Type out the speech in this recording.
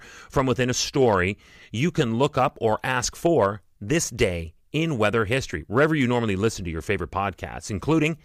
from within a story, you can look up or ask for This Day in Weather History, wherever you normally listen to your favorite podcasts, including